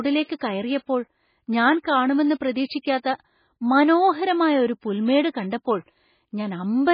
റോഡിലേക്ക് കയറിയപ്പോൾ ഞാൻ കാണുമെന്ന് പ്രതീക്ഷിക്കാത്ത മനോഹരമായ ഒരു പുൽമേട് കണ്ടപ്പോൾ ഞാൻ അമ്പരന്നു